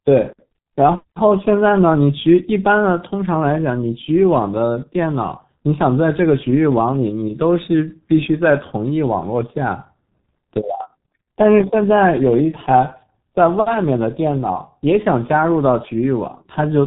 对。然后现在呢，你局一般的，通常来讲，你局域网的电脑，你想在这个局域网里，你都是必须在同一网络下。对。但是现在有一台在外面的电脑也想加入到局域网，它就